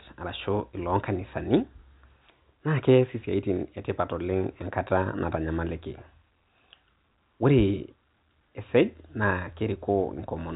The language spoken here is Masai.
arashuu iloonkanisani naa keas isiatin etipat oleng enkata natanyamaliki, ore esej naa kerikoo